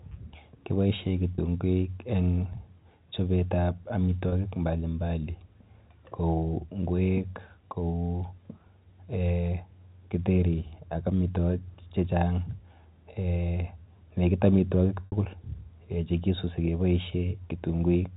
Keboishe kitunguik eng chopetap amitwokik mbalimnali kou ng'wek, kou eh githeri ak amitwokik chechang. Eh nekit amitwokik tukul chekisusi keboishe kitunguik.